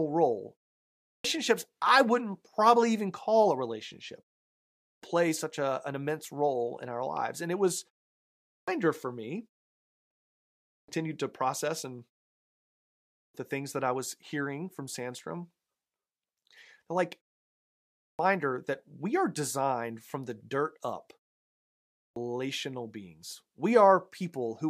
role. relationships I wouldn't probably even call a relationship play such a, an immense role in our lives. And it was reminder for me continued to process and the things that I was hearing from Sandstrom. Like, reminder that we are designed from the dirt up relational beings. We are people who